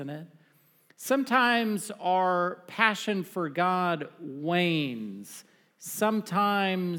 it? Sometimes our passion for God wanes. Sometimes